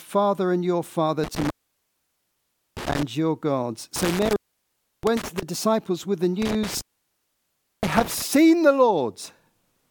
Father and your Father, and your God. So disciples with the seen the Lord.